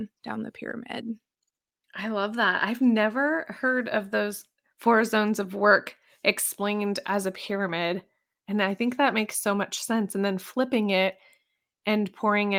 down the pyramid I love that. I've never heard of those four zones of work explained as a pyramid. And I think that makes so much sense. And then flipping it and pouring